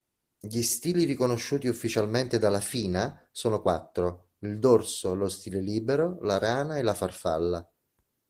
Gli stili riconosciuti ufficialmente dalla FINA sono quattro: il dorso, lo stile libero, la rana e la farfalla.